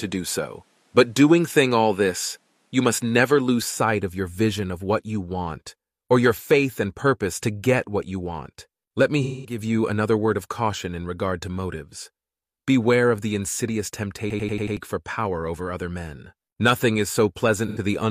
to do so. But doing thing all this, you must never lose sight of your vision of what you want or your faith and purpose to get what you want. Let me you another word of caution in regard to motives. Beware of the insidious temptation seek for power over other men. Nothing is so pleasant to the